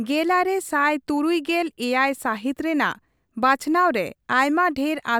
ᱜᱮᱞᱟᱨᱮ ᱥᱟᱭ ᱛᱩᱨᱩᱭ ᱜᱮᱞ ᱮᱭᱟᱭᱥᱟᱹᱦᱤᱛ ᱨᱮᱱᱟᱜ ᱵᱟᱪᱷᱱᱟᱣ ᱨᱮ ᱟᱭᱢᱟ ᱰᱷᱮᱨ